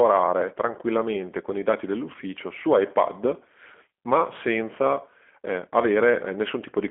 lavorare tranquillamente con i dati dell'ufficio su iPad, ma senza eh, avere eh, nessun tipo di